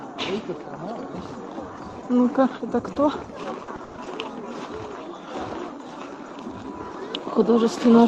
Ну-ка, это кто? Художественная